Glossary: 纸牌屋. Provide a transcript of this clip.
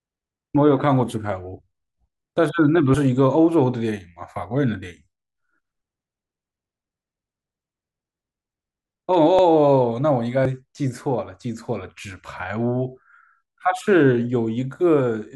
我有看过《纸牌屋》，但是那不是一个欧洲的电影吗？法国人的电影。哦哦哦，哦，那我应该记错了，记错了，《纸牌屋》，它是有一个